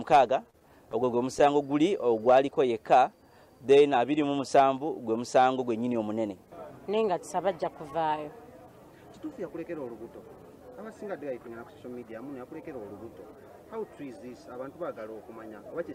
16 ogwo gwe omusango guli ogwaliko yekka then abiri mu musambu gwe musango gwe nyinyi omunene nenga tusaba jja kuvaayo kitufu yakulekera olubuto abasinga dai kunyana ku social media amuno yakulekera olubuto how true is this abantu bagala okumanya oba